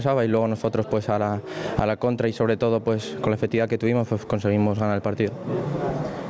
y luego nosotros pues a la, a la contra y sobre todo pues con la efectividad que tuvimos pues, conseguimos ganar el partido